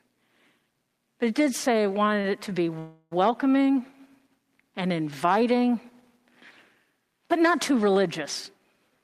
but it did say it wanted it to be welcoming and inviting, but not too religious.